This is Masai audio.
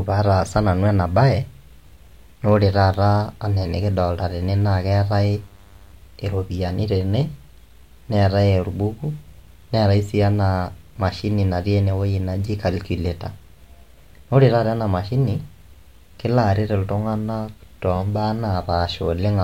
pataasa nanu ena baye nore taata anaa enikidolta tene naa keetae iropiyiani tene neetae orbuku neetae sii ena mashini natii enewoi naji calculator ore taata ena mashini kelo aret iltung'anak tombaa napaasha oleng